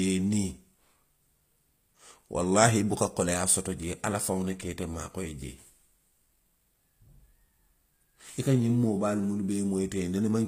ye i nii. wallahi i buka koleyaa soto jee, ala faŋo le ka ite maakoyi jee. I ka ňiŋ moo baalu minuu moyi teŋ, i nene maŋ